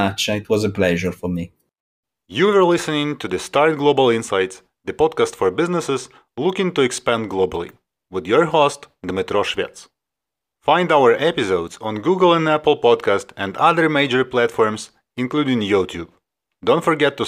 much. It was a pleasure for me. You were listening to the Start Global Insights, the podcast for businesses looking to expand globally, with your host, Dmytro Shvets. Find our episodes on Google and Apple Podcast and other major platforms, including YouTube. Don't forget to